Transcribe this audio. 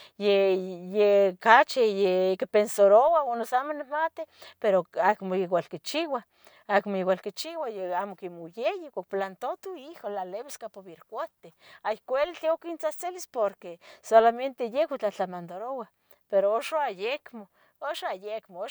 ye ye ocachi ye quipensaroua noso amo nicmati, pero o acmo igual quichiua, acmo igual quichiua, yihacmo quimeh oyeyic, u plantutu ijole tlalibis capubircuahti, hay cuali tla oquintzahtzilis porque porque solamente yehua tlamadaroua, pero uxa ayecmo, uxa yecmo,